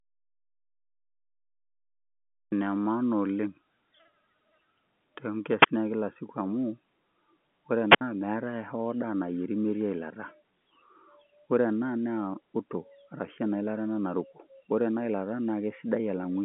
ene maana oleng tonkiasin ekila siku amu, ore meetae ho daa nayieri metii eilata. Ore ena naa uto, arashu enailata ena naruko. Ore enailata na kesidai alang'u